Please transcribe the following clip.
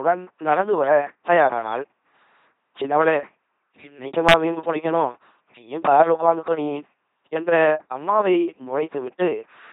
நடந்து வர தயாரானாள் சின்னவளே இன்னைக்குமா வீம்பு பிடிக்கணும் நீயும் காரில் உட்காந்துக்கடி என்ற அம்மாவை முறைத்துவிட்டு